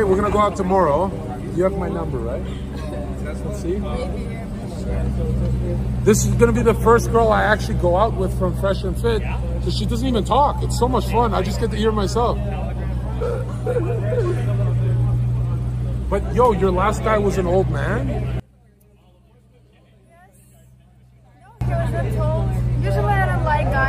we're gonna go out tomorrow. You have my number, right? Let's see. This is gonna be the first girl I actually go out with from Fresh and Fit. Cause she doesn't even talk. It's so much fun. I just get to hear myself. But yo, your last guy was an old man? Yes. No, he was not old. Usually I don't like guys